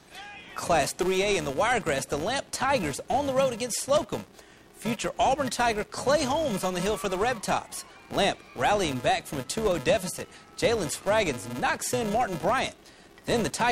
Class 3A in the Wiregrass, the Lamp Tigers on the road against Slocomb. Future Auburn Tiger Clay Holmes on the hill for the Red Tops. Lamp rallying back from a 2-0 deficit. Jalen Spraggins knocks in Martin Bryant. Then the Tigers